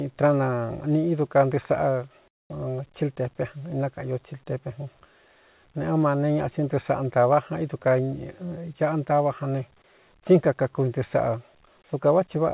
niꞌi traana niꞌi idu ka ntɨɨ saꞌa cíltepé jan inákaꞌn ño csɨltepe jun neꞌá ma ne ñaꞌa sin ntɨɨ saꞌa ntāvá jan ídu ka ñaꞌa ntava jan ne tsín kakakuvi ntɨɨ saꞌa dukān vá thi váꞌa